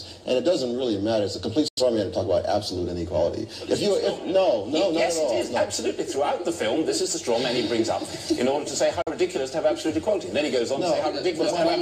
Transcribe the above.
and it doesn't really matter, it's a complete straw man to talk about absolute inequality. If you, if, no, no, not yes, at all. Yes, it is, no. absolutely. Throughout the film, this is the straw man he brings up in order to say how ridiculous to have absolute equality. And then he goes on no, to say how ridiculous to have